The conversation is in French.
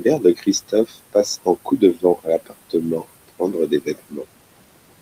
mère de Christophe passe en coup-de-vent à l'appartement prendre des vêtements.